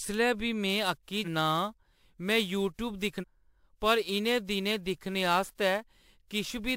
जिसलै बी में अक्की जन्ना आं, में यूट्‌यूब दिक्खनां। पर इʼनें दिनैं दिक्खने आस्तै किश बी